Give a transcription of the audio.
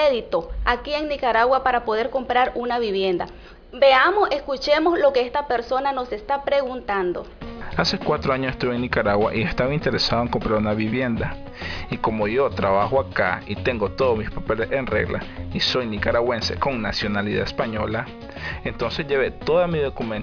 crédito aquí en Nicaragua para poder comprar una vivienda. Veamos, escuchemos lo que esta persona nos está preguntando. Hace cuatro años estuve en Nicaragua y estaba interesado en comprar una vivienda. Y como yo trabajo acá y tengo todos mis papeles en regla y soy nicaragüense con nacionalidad española, entonces llevé toda mi documentación